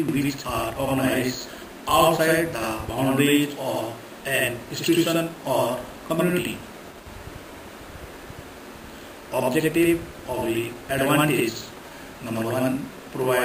which are organized outside the boundaries of an institution or community objective the advantage number 1 provide